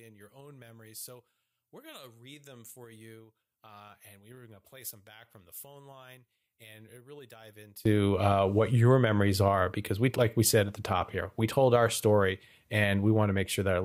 in your own memories. So we're gonna read them for you, uh, and we were gonna play some back from the phone line and uh, really dive into uh, what your memories are because we, like we said at the top here, we told our story, and we want to make sure that our